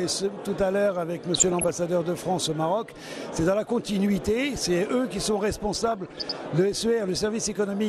tout à l'heure avec Monsieur l'ambassadeur de France au Maroc, c'est dans la continuité. C'est eux qui sont responsables. Le SER, le service économique